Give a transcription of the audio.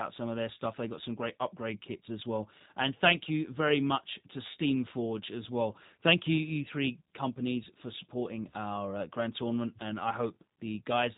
out some of their stuff. They got some great upgrade kits as well. And thank you very much to Steamforge as well. Thank you, you three companies, for supporting our uh, grand tournament. And I hope the guys